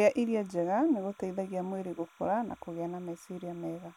irio njega nĩ gũteithagia mwĩrĩ gũkũra na kũgĩa na meciria mega